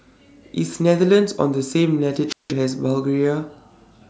IS Netherlands on The same latitude as Bulgaria